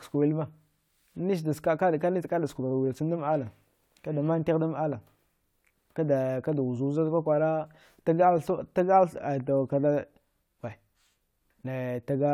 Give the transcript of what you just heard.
akasuk vilva nissda kada kada sukdghar wilchan dam ala kada mantigh dam ala kada kada wuzuzza, kwakwara wai nayatag